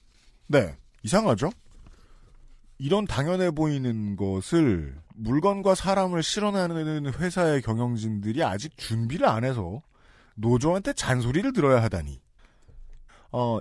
네, 이상하죠? 이런 당연해 보이는 것을 물건과 사람을 실어내는 회사의 경영진들이 아직 준비를 안 해서 노조한테 잔소리를 들어야 하다니. 어,